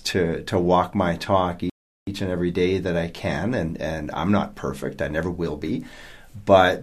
to to walk my talk each and every day that I can, and and I'm not perfect. I never will be, but